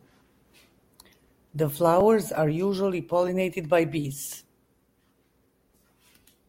The flowers are usually pollinated by bees.